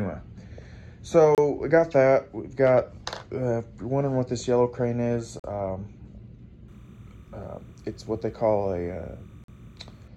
anyway, so we got that. We've got, uh, if you're wondering what this yellow crane is, um, uh, it's what they call a uh,